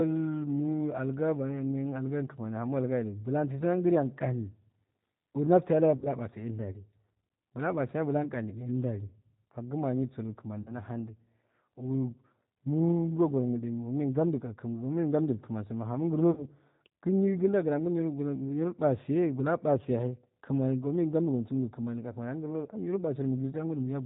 mo alga bani ajam men kimani ahauan aligajo bulansiso jan jiri ankani uru jalu ayago bulan abaseye jali bulan abase bulun kani jali faguma nirsojo kmani nahali uru mogogum ojo ummeyehe gammju kag gamju kmaniso mahamo gurno gngi ginjakuro balan go nerubase bulan abaseyahe kmani ummehe gamju asunju kmani kmani ahijun gurnoju iniro baseyahe mujise angunjo